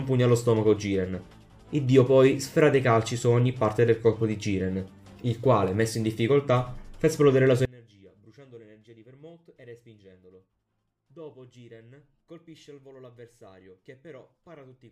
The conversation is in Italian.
pugno allo stomaco Jiren. Il dio poi sfera dei calci su ogni parte del corpo di Jiren, il quale, messo in difficoltà, fa esplodere la sua energia, bruciando l'energia di Vermouth e respingendolo. Dopo Jiren colpisce al volo l'avversario, che però para tutti i